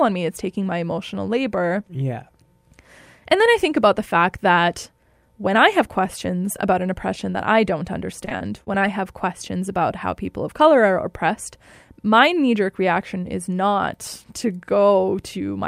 on me. It's taking my emotional labor. Yeah. And then I think about the fact that when I have questions about an oppression that I don't understand, when I have questions about how people of color are oppressed, my knee jerk reaction is not to go to my